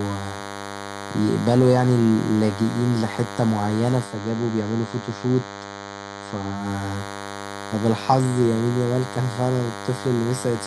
يقبلوا يعني اللاجئين لحتة معينة فجابوا بيعملوا فوتوشوت ف طب الحظ يا مين يا مال كان فعلا الطفل اللي لسه هيتصور